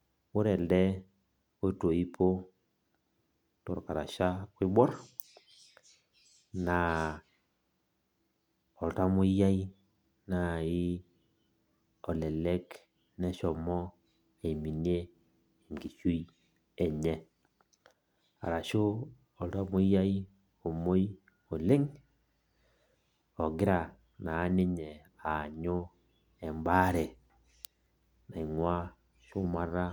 Ore elde oitoipo torkarasha oibor, naa oltamoyiai nai olelek neshomo aiminie enkishui enye. Arashu oltamoyiai omoi oleng, ogira naa ninye aanyu ebaare naing'ua shumata